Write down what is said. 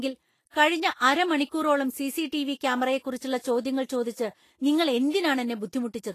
കഴിഞ്ഞ അരമണിക്കൂറോളം സി.സി.ടി.വി. ക്യാമറയെക്കുറിച്ചുള്ള ചോദ്യങ്ങൾ ചോദിച്ച് നിങ്ങൾ എന്തിനാണ് എന്നെ ബുദ്ധിമുട്ടിച്ചത്?